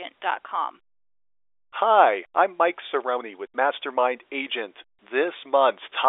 Hi, I'm Mike Cerrone with Mastermind Agent. This month's top